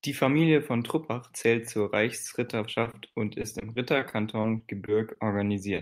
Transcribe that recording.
Die Familie von Truppach zählt zur Reichsritterschaft und ist im Ritterkanton Gebürg organisiert.